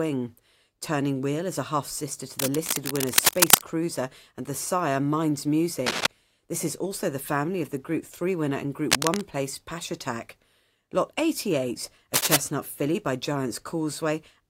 Swing. Turning Wheel is a half sister to the listed winners Space Cruiser and the sire Minds Music. This is also the family of the Group 3 winner and Group 1 place Pash Attack. Lot 88, a chestnut filly by Giant's Causeway,